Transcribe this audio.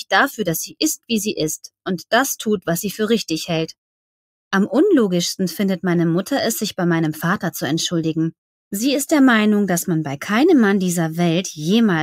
dafür, dass sie ist, wie sie ist und das tut, was sie für richtig hält. Am unlogischsten findet meine Mutter es, sich bei meinem Vater zu entschuldigen. Sie ist der Meinung, dass man bei keinem Mann dieser Welt jemals